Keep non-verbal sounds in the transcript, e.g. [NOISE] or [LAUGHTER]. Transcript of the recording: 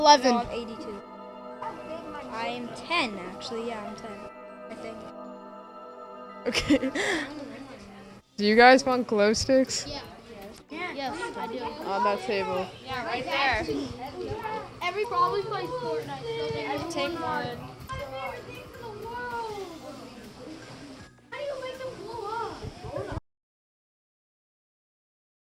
11. No, I'm 82. I am 10, actually. Yeah, I'm 10. I think. Okay. [LAUGHS] do you guys want glow sticks? Yeah. Yes. Yes, I do. On that table. Yeah, right there. Everybody probably plays Fortnite. So they I take one.